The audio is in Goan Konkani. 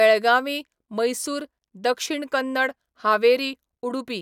बेळगांवी, मैसूर, दक्षीण कन्नड, हावेरी, उडुपी